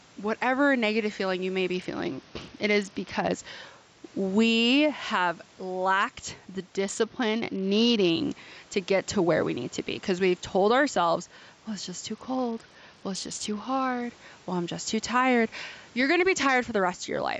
whatever negative feeling you may be feeling, it is because we have lacked the discipline needing to get to where we need to be because we've told ourselves, well, it's just too cold. Well, it's just too hard. Well, I'm just too tired. You're going to be tired for the rest of your life.